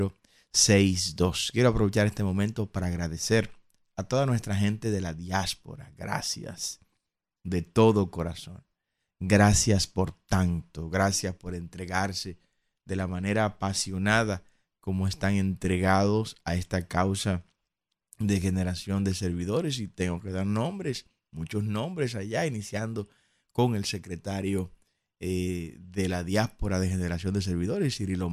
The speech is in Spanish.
Quiero aprovechar este momento para agradecer a toda nuestra gente de la diáspora. Gracias de todo corazón. Gracias por tanto, gracias por entregarse de la manera apasionada como están entregados a esta causa de generación de servidores y tengo que dar nombres, muchos nombres allá, iniciando con el secretario eh, de la diáspora de generación de servidores, Cirilo